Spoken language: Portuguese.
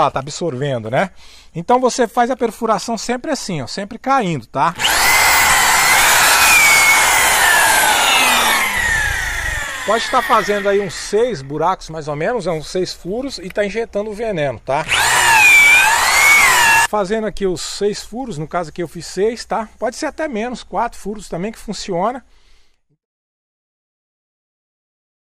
tá absorvendo, né? Então você faz a perfuração sempre assim, ó, sempre caindo, tá? Pode estar tá fazendo aí uns seis buracos mais ou menos, é uns seis furos e tá injetando o veneno, tá? Fazendo aqui os seis furos, no caso aqui eu fiz seis, tá? Pode ser até menos, quatro furos também que funciona. Então fiz os furos aqui sempre no declive, na